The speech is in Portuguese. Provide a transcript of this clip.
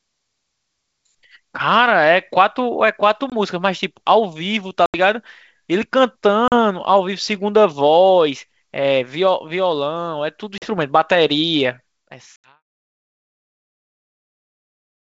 Cara, é quatro, é quatro músicas, mas tipo, ao vivo, tá ligado? Ele cantando, ao vivo, segunda voz, é vio- violão, é tudo instrumento, bateria, é sax. Então, uma banda mesmo, cara. Eu